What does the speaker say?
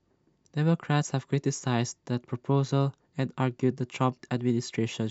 democrats have criticised that proposal and argued the Trump administration